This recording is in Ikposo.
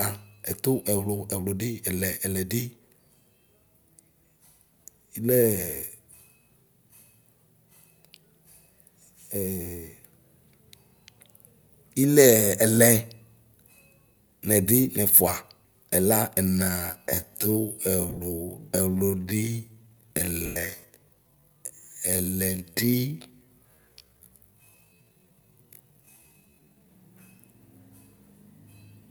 ɛtʋ, ɛwlʋ, ɛlwʋdʋ, ɛlɛ, ɛlɛdʋ, ɛ, ilɛɛ, ɛlɛ. nɛdi, nɛfua, ɛla, ɛna, ɛtʋ, ɛwlʋ, ɛwlʋdʋ, ɛlɛ, ɛlɛdʋ,